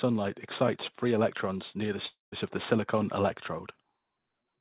sunlight excites free electrons near the surface of the silicon electrode.